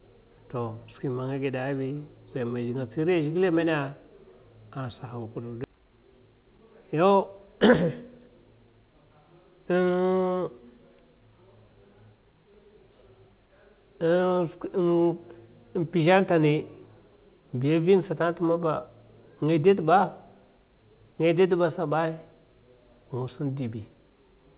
to skwi mana nga geda bi sai man nga tsiri a gida zhikle mena yaw in pizha tani biya vina satata maba nga de dibba nga de dibba salbai nga sun dibbi